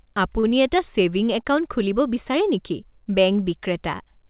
আপুনি এটা saving account খুলিব বিচাৰে নেকি? বেংক বিক্ৰেতা